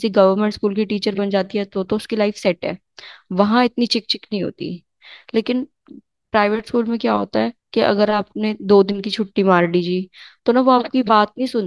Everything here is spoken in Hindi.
गवर्नमेंट स्कूल की टीचर बन जाती है तो तो उसकी लाइफ सेट है वहां इतनी चिक चिक नहीं होती लेकिन प्राइवेट स्कूल में क्या होता है कि अगर आपने दो दिन की छुट्टी मार दी जी तो ना वो आपकी बात नहीं